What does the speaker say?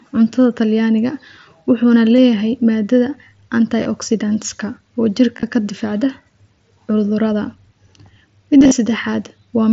cuntadha taliyaniga, wuxu na leyahay madadha anti-oxidant]ka oo jirka kadifacda cudurada. Mida sedaxad wa